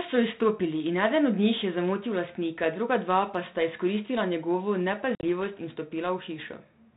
so izstopili in eden od njih je zamotil lastnika, druga dva pa sta izkoristila njegovo nepazljivost in vstopila v hišo.